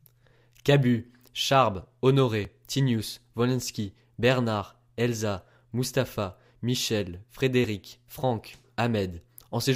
Cabu, Charb, Honoré, Tinius, Wolenski, Bernard, Elsa, Mustapha, Michel, Frédéric, Franck, Ahmed. En ces